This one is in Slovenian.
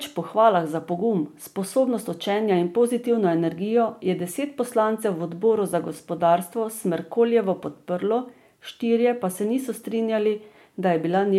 pohvalah za pogum, sposobnost učenja in pozitivno energijo, je deset poslancev v odboru za gospodarstvo Smerkoljevo podprlo, štirje pa se niso strinjali, da je bila